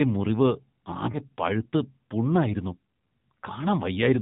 മുറിവ് ആകെ പഴുത്ത് പുണ്ണായിരുന്നു, കാണാന്‍ വയ്യായിരുന്നു.